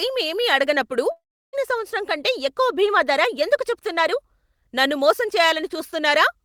Claim ఏమీ అడగనప్పుడు పోయిన సంవత్సరం కంటే ఎక్కువ బీమా ధర ఎందుకు చెబుతున్నారు? నన్ను మోసం చేయాలని చూస్తున్నారా?